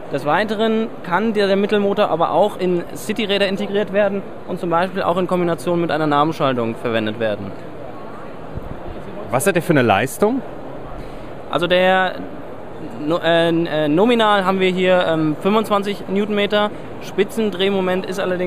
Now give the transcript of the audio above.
Des Weiteren kann der Mittelmotor aber auch in Cityräder integriert werden und zum Beispiel auch in Kombination mit einer Nabenschaltung verwendet werden. Was hat der für eine Leistung? Also der no, äh, äh nominal haben wir hier ähm, 25 Newtonmeter, Spitzendrehmoment ist allerdings